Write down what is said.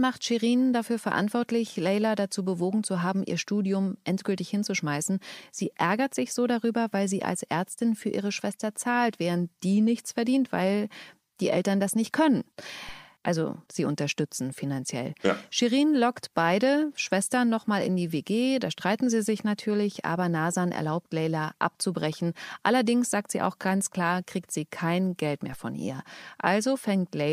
macht Shirin dafür verantwortlich, Leila dazu bewogen zu haben, ihr Studium endgültig hinzuschmeißen. Sie ärgert sich so darüber, weil sie als Ärztin für ihre Schwester zahlt, während die nichts verdient, weil die Eltern das nicht können. Also sie unterstützen finanziell. Ja. Shirin lockt beide Schwestern nochmal in die WG, da streiten sie sich natürlich, aber Nasan erlaubt Leila abzubrechen. Allerdings sagt sie auch ganz klar, kriegt sie kein Geld mehr von ihr. Also fängt